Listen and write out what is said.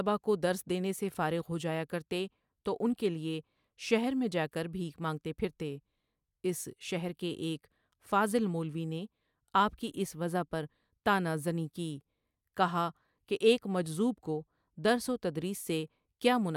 طلبہ کو درس دینے سے فارغ ہو جایا کرتے تو ان کے لیے شہر میں جا کر بھیک مانگتے پھرتے اس شہر کے ایک فاضل مولوی نے آپ کی اس وضع پر طغہ زنی کی ، کہا کہ ایک مجذوب کو درس و تدریس سے کیا